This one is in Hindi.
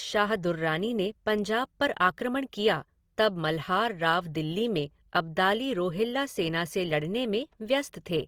शाह दुर्रानी ने पंजाब पर आक्रमण किया, तब मल्हार राव दिल्ली में अब्दाली रोहिल्ला सेना से लड़ने में व्यस्त थे।